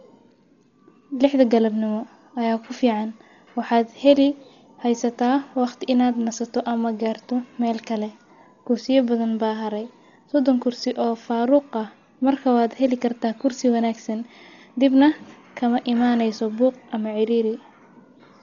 lixdha galabnimo aya kufican waxad heli haysatah waqti inaad nasato ama garto mel kale, kursiya bathan ba hare, sodon kursi oo faruq ah marka wad heli kartah kursi wanagsan dib na kama imaneyso, buq ama ciriri.